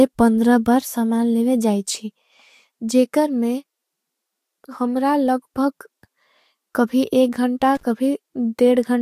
पन्दर बर समाल लेवे जायेच्छी। जेकर में हमरा लगभग कभी एक घंटा कभी देड़ घंटा